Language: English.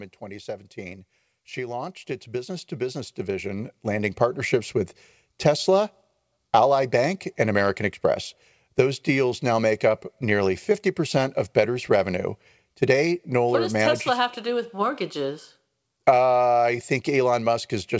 in 2017. She launched its business to business division, landing partnerships with Tesla, Ally Bank, and American Express. Those deals now make up nearly 50% of Better's revenue. Today, Noller what does manages, Tesla have to do with mortgages? Uh, I think Elon Musk is just